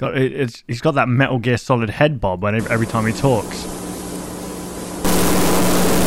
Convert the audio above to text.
Got it's, he's got that Metal Gear Solid head bob every time he talks.